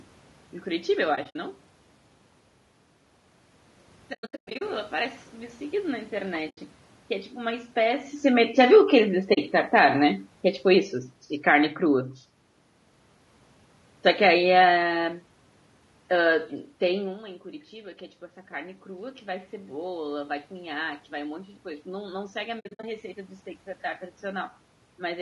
em Curitiba, eu acho, não? Você nunca viu? Ela aparece seguido na internet. Que é tipo uma espécie semelhante. Já viu aqueles steak tartar, né? Que é tipo isso, de carne crua. Só que aí é Tem uma em Curitiba que é tipo essa carne crua que vai cebola, vai cunhaque, vai um monte de coisa. Tipo, não, não segue a mesma receita do steak tartar tradicional. Mas